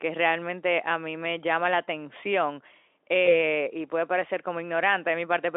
que realmente a mí me llama la atención. Eh, y puede parecer como ignorante de mi parte,